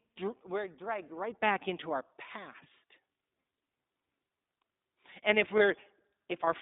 dr- we're dragged right back into our past. And if we're if our